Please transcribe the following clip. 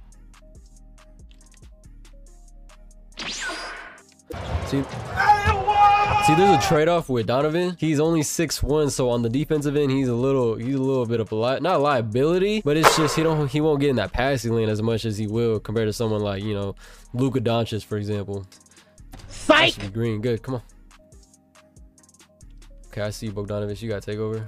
See? See, there's a trade-off with Donovan. He's only six one, so on the defensive end, he's a little he's a little bit of a li not liability, but it's just he don't he won't get in that passing lane as much as he will compared to someone like, you know, Luka Doncic, for example. Psych! Green, good, come on. Okay, I see you, Bogdanovich. You got to take over.